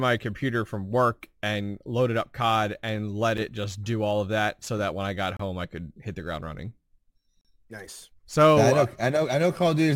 my computer from work and loaded up COD and let it just do all of that so that when I got home, I could hit the ground running. Nice. So I know, uh I know, I know Call of Duty is